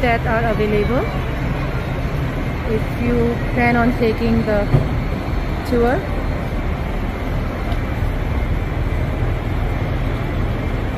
that are available if you plan on taking the tour